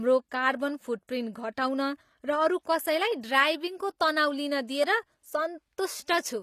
हाम्रो carbon footprint घटाउन र अरू कसैलाई ड्राइभिङको तनाउ लिन दिएर सन्तुष्ट छु।